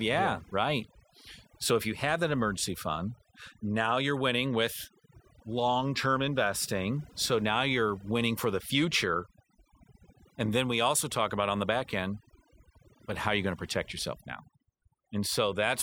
yeah, yeah. right so if you have that emergency fund now you're winning with long term investing. So now you're winning for the future. And then we also talk about on the back end, but how are you going to protect yourself now? And so that's